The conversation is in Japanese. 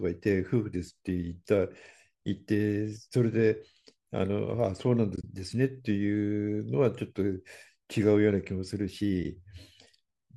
がいて夫婦ですって言った言ってそれであのあそうなんですねっていうのはちょっと違うような気もするし、